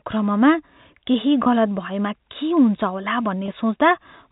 क्रममा केही गलत भएमा के हुन्छ होला भन्ने सोच्दा